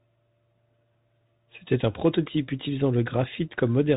C'était un prototype utilisant le graphite comme